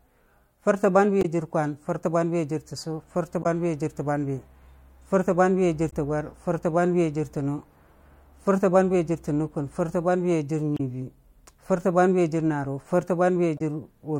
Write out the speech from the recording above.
fʊr tə bwanbi a jɨr kwan, fʊr tə bwanbi a jɨr təssu, fʊr tə bwanbi a jɨr tə gwar, fʊr tə bwanbi a jɨr tə nʊ, fʊr tə bwanbi a jɨr tə nukkun, fʊr tə bwanbi a jɨr nukkun, fʊr tə bwanbi a jɨr nyiibii, fʊr tə bwanbi a jɨr narʊ, fʊr tə bwanbi a jɨr